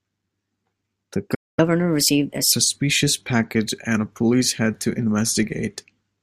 The governor received a suspicious package and the police had to investigate.